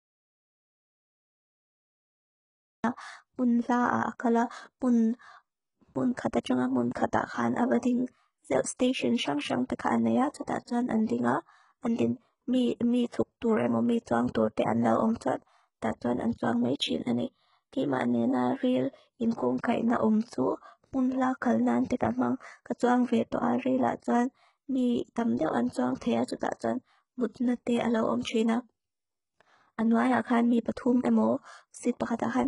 mūn lā a akala, mūn kata tʃanga, mūn kata khan, tsuan awadīng station shāng-shāng teka anayā tsu tā tsuan andi ngā. Andin mi tuk tūr emo, mi tsuang tūr tēja lau om tsuat, tā tsuan ang tsuang mai tʃīn ani, kī ma nēna rīl in kong kāina om tsu, mūn lā kal nān teka māng, kā tsuang vek tūa rīl a tsuan, mi tamdew ang tsuang tēja tsu tā tsuan. Mutinat tēja lau om tʃīna. Anu aya khan mi patum emo, sitpa kata khan,